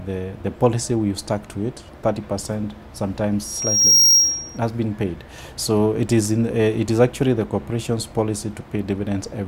the, the policy we stuck to it, 30%, sometimes slightly more, has been paid. So it is, in, uh, it is actually the corporation's policy to pay dividends